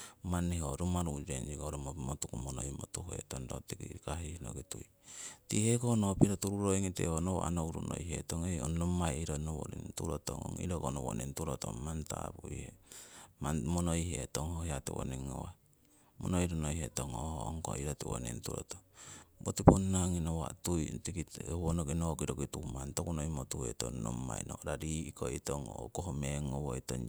manni hoko rumaru sensikoromo tuku monoimo tuhetong ro tiki kahihnoki tui. Tii heko no piro tururoingite nawa' ho nouru nohitetong hei ong nommai iro nowoning turotong iroko nowoning turotong manni tapui'he, manni monoihetong ho hiya tiwoning ngawah. Monoiro nohihetong ooh ongko iro tiwoning turong, poti ponna ngi nawa' tui tiki howonoki noki roki tu' manni nohihetong ong nommai no'ra yii rii'koitong oo koh meng ngowoitong